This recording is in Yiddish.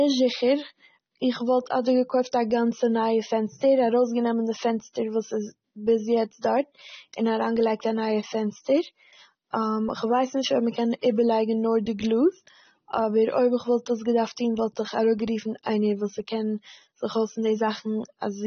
נישט זיכער. איך וואלט אדער געקויפט א גאנצע נייע פענסטער, ארויסגענעמען די פענסטער וואס איז ביז יעצט דארט און אריינגעלייגט א נייע פענסטער, כ'ווייס נישט אויב מ'קען איבערנוצן נאר די גלאז, אבער אויב כ'וואלט עס געדארפט טוהן וואלט איך אראפגערופן איינער וואס ס'קען זיך אויס אין די זאכן אז